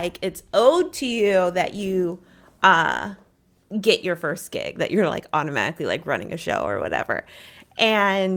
like it's owed to you that you uh, get your first gig, that you're like automatically like running a show or whatever. And